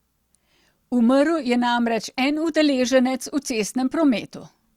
Umrl je namreč en udeleženec v cestnem prometu.